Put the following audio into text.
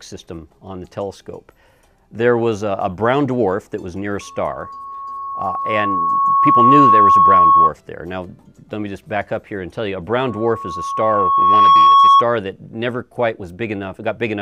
system on the telescope. There was a, a brown dwarf that was near a star, uh, and people knew there was a brown dwarf there. Now, let me just back up here and tell you, a brown dwarf is a star wannabe. It's a star that never quite was big enough, it got big enough